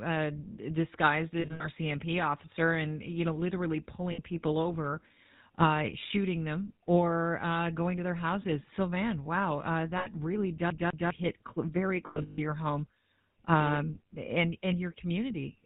uh, disguised as an RCMP officer and, you know, literally pulling people over, uh, shooting them or uh, going to their houses. Sylvain, wow, uh, that really does hit cl- very close to your home um, and and your community.